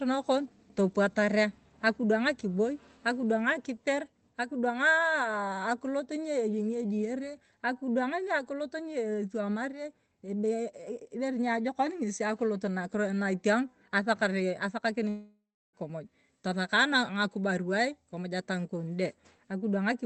nakon topwataria. akidwang akilot ni eswamare ebe ee ibere niajokon ng'esi akilot natiang asakar askakin akamuj. tasaka ng'akibaruwai kimujeta ng'ikon de akidwang